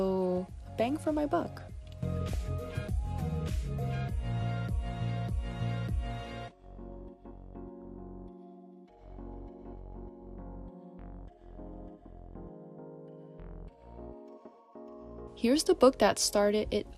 so bang for my buck. Here's the book that started it